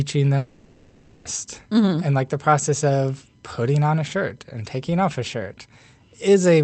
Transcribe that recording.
teaching them dressed mm-hmm. and like the process of putting on a shirt and taking off a shirt is a